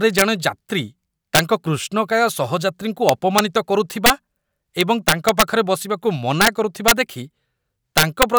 ଜଣେ ଯାତ୍ରୀ ତାଙ୍କ କୃଷ୍ଣକାୟ ସହଯାତ୍ରୀଙ୍କୁ ଅପମାନିତ କରୁଥିବା ଏବଂ ତାଙ୍କ ପାଖରେ ବସିବାକୁ ମନା କରୁଥିବା ଦେଖି ତାଙ୍କ